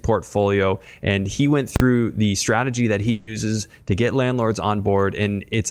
portfolio. And he went through the strategy that he uses to get landlords on board. And it's